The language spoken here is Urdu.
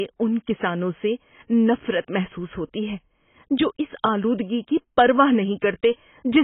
ان کسانوں سے نفرت محسوس ہوتی ہے جو اس آلودگی کی پرواہ نہیں کرتے جسے